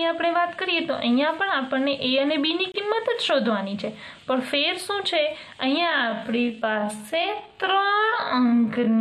આપણે વાત કરીએ તો અહીંયા પણ આપણને એ અને બીની કિંમત જ શોધવાની છે પણ ફેર શું છે અહીંયા આપણી પાસે ત્રણ અંકની